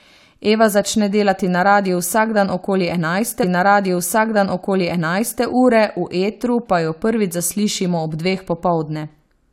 Eva začne delati na radiu vsak dan okoli enajste ure, v etru pa jo prvič zaslišimo ob dveh popoldne.